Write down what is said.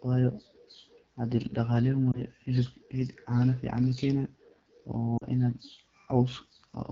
wayo hadi ladaqaleyni wayo cano fican makenayo waa, inad cos